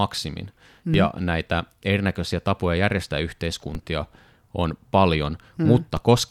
maksimin. Mm. Ja näitä erinäköisiä tapoja järjestää yhteiskuntia on paljon, mm. mutta koska